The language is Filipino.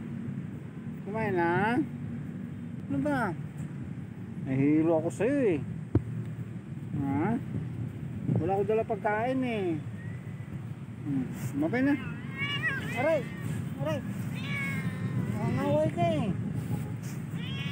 Kumain na? Ano ba? Nahihilo ako sa'yo eh. Ha? Wala ko dala pagkain eh. Hmm, mapay na. Aray! Aray! Nangaway ka eh.